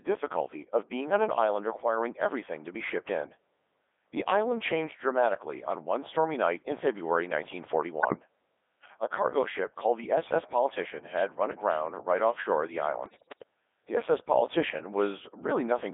difficulty of being on an island requiring everything to be shipped in. The island changed dramatically on one stormy night in February 1941. A cargo ship called the SS Politician had run aground right offshore the island. The SS Politician was really nothing